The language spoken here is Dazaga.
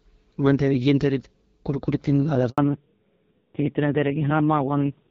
ma nterig ji nterig kûru kûru tîniŋ araraniŋ kei tira nterig. Ina ammaa gonuŋ